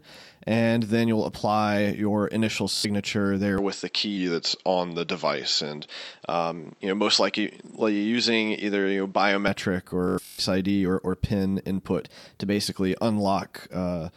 and then you'll apply your initial signature there with the key that's on the device and um, you know most likely using either you know, biometric or face id or, or pin input to basically unlock uh,